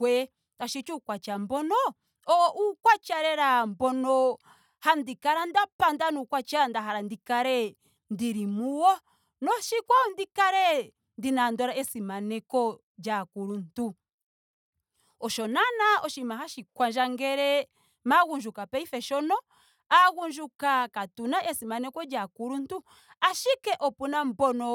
tashiti uukwatya mbono owo uukwatya lela mbono handi kala nda panda. nuukwatya nda hala ndi kale ndili muwo. noshikwawo ndi kale andola ndina esimaneko lyaakuluntu. Osho naa oshinima hashi kwandjangele maagundjuka paife shoka. Aagundjuka kaatuna esimaneko lyaakuluntu. ashike opena mbono